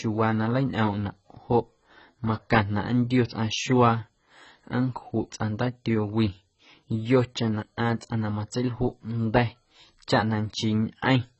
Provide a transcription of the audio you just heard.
chiuuwa na nlañꞌoomꞌnaꞌ joꞌ macaⁿnaꞌ nntio tsꞌaⁿ xuaa nncjuꞌ tsꞌaⁿ ndaatioo wi yocheⁿ na ꞌaaⁿ tsꞌaⁿ na matseiljuꞌ nda̱ chaꞌ na nchii ñꞌeⁿ